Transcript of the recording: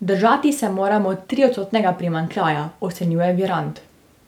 Držati se moramo triodstotnega primanjkljaja, ocenjuje Virant.